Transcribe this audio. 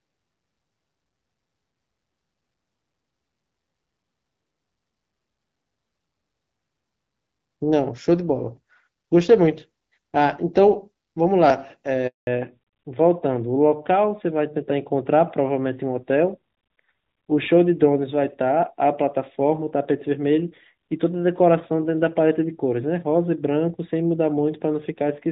Não, show de bola. Gostei muito. Ah, então, vamos lá. É, voltando, o local você vai tentar encontrar, provavelmente em um hotel. O show de drones vai estar, a plataforma, o tapete vermelho e toda a decoração dentro da paleta de cores, né? Rosa e branco, sem mudar muito para não ficar